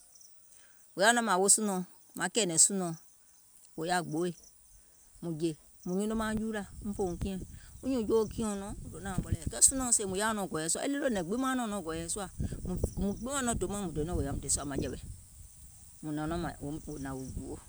wò yaȧ nɔŋ mȧȧŋ wo sunɔ̀ɔŋ, maŋ kɛ̀ɛ̀nɛ̀ŋ wò yaȧ gbooì, mùŋ jè mùŋ nyɛnɛŋ mauŋ juulȧ, wo nyuùŋ joo kiɛ̀uŋ nɔŋ wò donȧuŋ ɓɔlɛ̀ɛ̀, wo sunɔ̀ɔŋ sèè mùŋ yȧauŋ gɔ̀ɔ̀yɛ̀ sùȧ, e ɗolònɛ̀ŋ gbiŋ sèè maiŋ nɔŋ nɔ̀ŋ gɔ̀ɔ̀yɛ̀ sùȧ mùŋ ɓemȧŋ nɔŋ dòmaŋ mùŋ nɔ̀ŋ kɔɔyɛ wò yȧùm dè sùȧ maŋjɛ̀wɛ, mùŋ hnȧŋ nɔŋ wò hnȧŋ wò gbuwo,